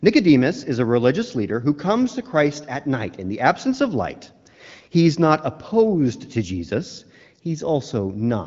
Nicodemus is a religious leader who comes to Christ at night in the absence of light. He's not opposed to Jesus, he's also not